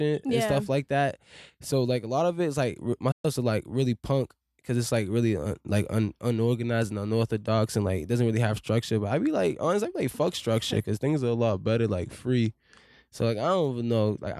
and yeah. stuff like that. So like a lot of it is like my my stuff's like really punk because it's like really un- uh, like un- unorganized and unorthodox and like it doesn't really have structure. But I be like honestly, I be like fuck structure because things are a lot better like free. So like I don't even know like